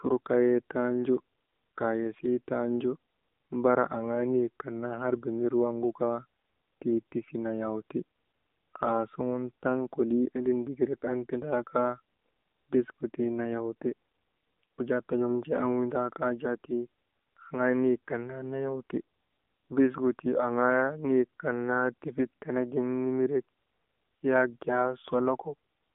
furkayee tanju, kayesii tanju, mbara aŋaa niyek kan naa harba nir waŋgu kaa, tii trifi nayawti. Aasuŋun taŋ kolii endindikirek an tindaa kaa, bisgu tii nayaw ti. Wujaa tojomjee an windaakaa jaa tii aŋaa niyek kan naa nayawti. Bisgu tii aŋaa niyek kan naa tifik tenegin nimirek, yak jaa sollokok